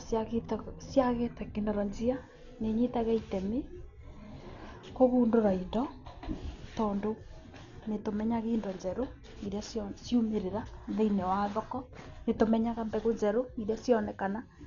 cia gĩ cia gĩtekinironjĩ nĩinyitaga itemi kũgundũra indo, tondũ nĩtũmenyaga indo njerũ irĩa ciamĩrĩra thĩiniĩ wa thoko. Nĩtũmenyaga mbegũ njerũ iria cionekana